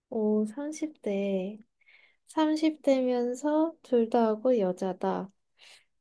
오, 30대. 30대면서 둘 다 하고 여자다.